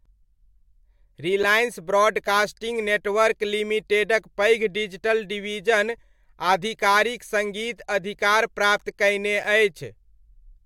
Reliance broadcasting network लिमिटेडक पैघ digital division आधिकारिक सङ्गीत अधिकार प्राप्त कयने अछि।